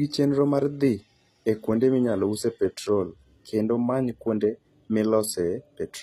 gi chenro mar dhi e kuonde minyalo usoe petrol kendo many kuonde milosoe petrol.